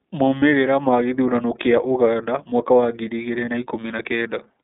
Maumĩrĩra ma gĩthurano kĩa ũganda mwaka wa ngiri igĩrĩ na ikũmi na kenda